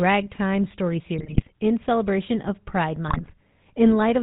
Drag Time Story Series in celebration of Pride Month. In light of